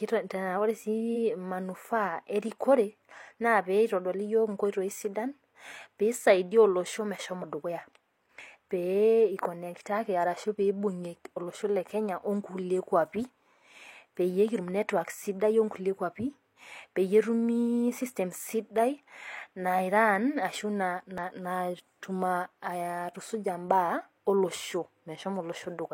te ore sii manufaa erikore naa pee itadoli iyiok inkoitoi sidan piisaidia olosho meshomo dukuya pee iconnectaki arashu piibung'ie olosho le Kenya o nkulie kuapi peyie kitum network sidai o nkulie kuapi, peyie etumi system sidai nairun ashu na na natum aa aatusuja imbaa olosho meshomo olosho dukuya.